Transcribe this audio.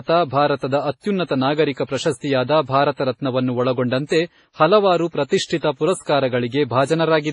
ಆತ ಭಾರತದ ಅತ್ಯುನ್ನತ ನಾಗರಿಕ ಪ್ರಶಸ್ತಿಯಾದ ಭಾರತ ರತ್ನವನ್ನು ಒಳಗೊಂಡಂತೆ ಹಲವಾರು ಪ್ರತಿಷ್ಠಿತ ಪುರಸ್ಕಾರಗಳಿಗೆ ಭಾಜನರಾಗಿದ್ದರು.